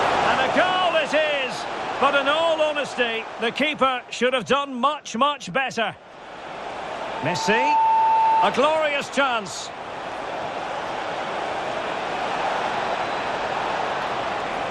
And a goal it is. But in all honesty, the keeper should have done much, much better. Messi, a glorious chance.